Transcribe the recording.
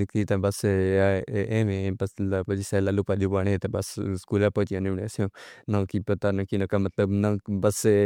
لکھتی تے بس ایویں بس لڈی سیل للو پلو بانے تے بس اسکوائرس پوجنے نہیں ہونیوں سی نانکی پتا نہ کینا کا مطلب نا بس